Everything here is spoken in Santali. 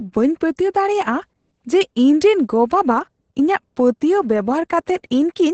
ᱵᱟᱹᱧ ᱯᱟᱹᱛᱭᱟᱹᱣ ᱫᱟᱲᱮᱭᱟᱜᱼᱟ ᱡᱮ ᱤᱧᱨᱮᱱ ᱜᱚᱼᱵᱟᱵᱟ ᱤᱧᱟᱜ ᱯᱟᱹᱛᱭᱟᱹᱣ ᱵᱮᱣᱦᱟᱨ ᱠᱟᱛᱮᱫ ᱤᱧ ᱠᱤᱱ